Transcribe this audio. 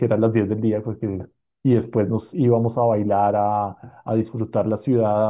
que eran las 10 del día, porque, y después nos íbamos a bailar a disfrutar la ciudad